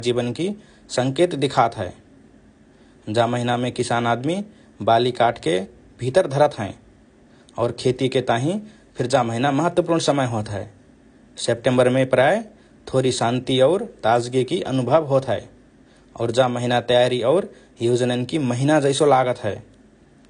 जीवनकि संकेत दिखात हए । जा महिनामे किसान आदमि बाली काटके, भितर धरत हएँ और खेतीके ताहिँ फिर जा महिना महत्वपूर्ण समय होत हए । सेप्टेम्बरमे प्रायः थोरी शान्ति और ताजगीकि अनुभव होत हए और जा महिना तयारी और योजनान्कि महिना जैसो लागत हए ।